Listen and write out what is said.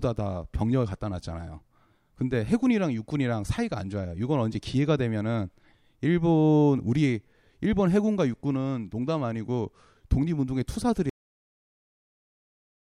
다다 다 병력을 갖다 놨잖아요. 근데 해군이랑 육군이랑 사이가 안 좋아요. 이건 언제 기회가 되면은 일본 우리 일본 해군과 육군은 농담 아니고 독립운동의 투사들이에요.